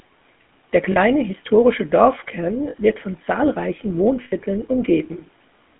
Der kleine historische Dorfkern wird von zahlreichen Wohnvierteln umgeben.